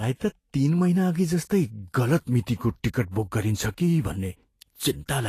त तिन महिनाअघि जस्तै गलत मितिको टिकट बुक गरिन्छ कि भन्ने चिन्ता